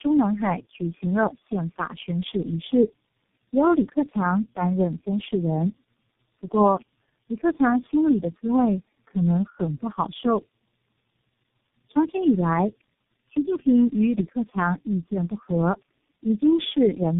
中南海举行了宪法宣誓仪式，由李克强担任监视人。不过，李克强心里的滋味可能很不好受。长期以来，习近平与李克强意见不合，已经是人